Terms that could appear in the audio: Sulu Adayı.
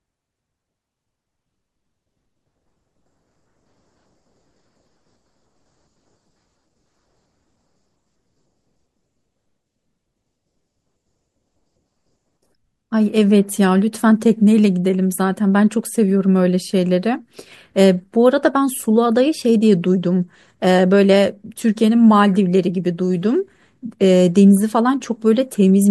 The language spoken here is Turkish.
Ay evet ya lütfen tekneyle gidelim zaten ben çok seviyorum öyle şeyleri. Ee, bu arada ben Sulu Adayı şey diye duydum Ee, böyle Türkiye'nin Maldivleri gibi duydum. Ee, denizi falan çok böyle temizmiş